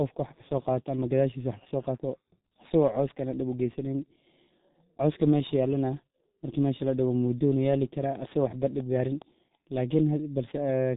qofka gadashisa wax kaso qado bahse